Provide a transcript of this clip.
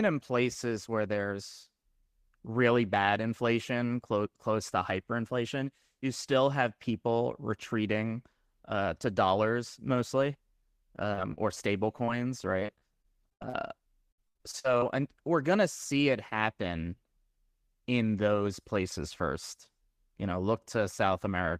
in places where there's really bad inflation, clo- close to hyperinflation, you still have people retreating uh, to dollars mostly, um, or stable coins, right? Uh, so, and we're gonna see it happen in those places first. You know, look to South America,